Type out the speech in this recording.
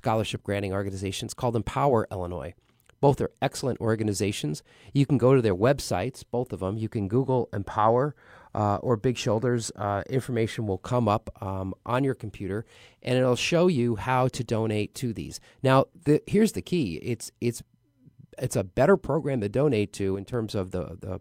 scholarship granting organizations called Empower Illinois. Both are excellent organizations. You can go to their websites, both of them. You can Google Empower uh, or big shoulders, uh, information will come up um, on your computer, and it'll show you how to donate to these. Now, the, here's the key: it's it's it's a better program to donate to in terms of the the